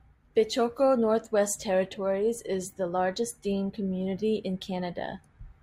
Behchoko, Northwest Territories is the largest Dene community in Canada.